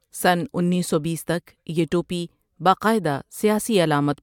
سنہ انیس سو بیس تک یہ ٹوپی باقاعدہ سیاسی علامت